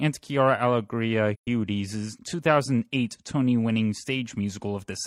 and Quiara Alegria Hudes' 2008 Tony winning stage musical of the